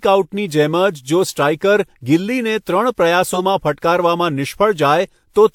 સ્ટ્રાઇકઆઉટની જેમ જ જો સ્ટ્રાઇકર ગિલ્લીને ત્રણ પ્રયાસોમાં ફટકારવામાં નિષ્ફળ જાય તો